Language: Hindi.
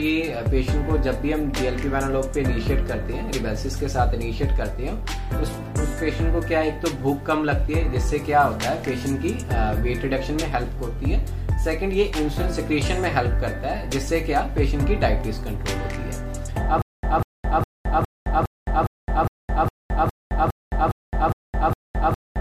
ये पेशेंट को जब भी हम डी एल पी पे इनिशिएट करते हैं रिबेलसिस के साथ इनिशिएट करते हैं उस उस पेशेंट को क्या एक तो भूख कम लगती है जिससे क्या होता है पेशेंट की वेट रिडक्शन में हेल्प होती है सेकेंड ये इंसुलिन सिक्रेशन में हेल्प करता है जिससे क्या पेशेंट की डायबिटीज़ कंट्रोल होती है अब नोजी